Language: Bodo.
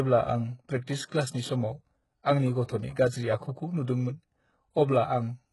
जेब्ला आं प्रेकटिस क्लासनि समाव आंनि गथ'नि गाज्रि आखुखौ नुदोंमोन अब्ला आं